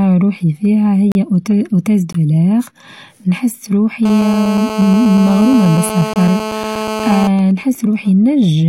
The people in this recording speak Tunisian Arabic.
روحي فيها هي اوتاز دويلاغ، نحس روحي مغرونة بالسفر آآ نحس روحي نچم